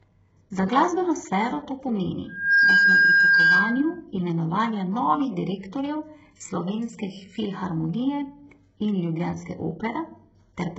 Za glasbeno sfero to pomeni, da smo v pričakovanju imenovanja novih direktorjev Slovenske filharmonije in ljubljanske Opere ter